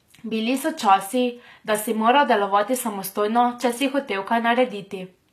Bili so časi, da si moral delovati samostojno, če si hotel kaj narediti.